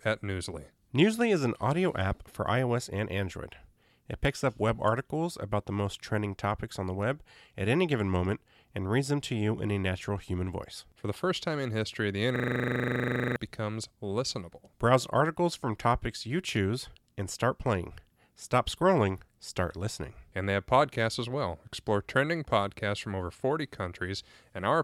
at Newsly. Newsly is an audio app for iOS and Android. It picks up web articles about the most trending topics on the web at any given moment and reads them to you in a natural human voice. For the first time in history of the internet, becomes listenable. Browse articles from topics you choose and start playing. Stop scrolling start listening. And they have podcasts as well. Explore trending podcasts from over 40 countries, and our